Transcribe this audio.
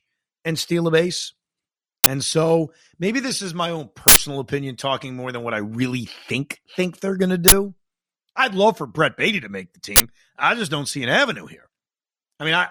and steal a base? And so maybe this is my own personal opinion talking more than what I really think think they're going to do. I'd love for Brett Baty to make the team. I just don't see an avenue here. I mean, I,